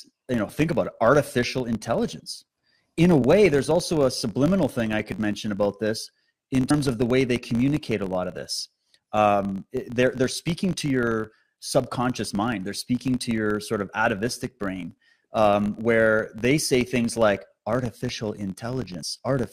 you know, think about it, artificial intelligence. In a way, there's also a subliminal thing I could mention about this in terms of the way they communicate a lot of this. Um, they're they're speaking to your subconscious mind. They're speaking to your sort of atavistic brain, um, where they say things like, artificial intelligence,